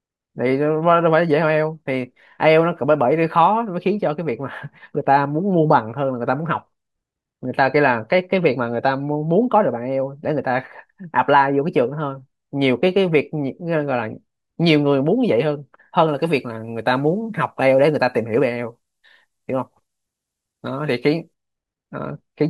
thì đâu phải đâu phải dễ hơn ai eo thì ai eo nó bởi bởi cái khó nó mới khiến cho cái việc mà người ta muốn mua bằng hơn là người ta muốn học người ta cái là cái cái việc mà người ta mu- muốn có được bằng ai eo để người ta apply vô cái trường đó hơn nhiều cái cái việc nhi- gọi là nhiều người muốn như vậy hơn hơn là cái việc là người ta muốn học ai eo để người ta tìm hiểu về ai eo hiểu không đó thì khiến đó, khiến